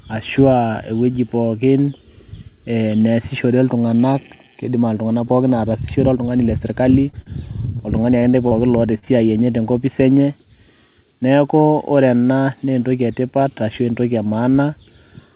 arashu aa ewueji pookin naasishore iltung'anak kiidim ake iltung'anak pookin aatasishore, oltung'ani le sirkali oltung'ani akentai pookin oota esiai enye te enkopis enye, neeku ore ena naa entoki etipat ashu entoki e maana